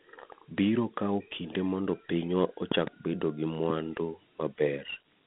Biro kawo kinde mondo pinywa ochak bedo gi mwandu maber.